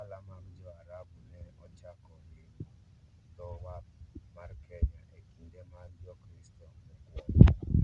ohala mag Jo-Arabu ne ochako limo dho wath mar Kenya e kinde mag Jokristo mokwongo.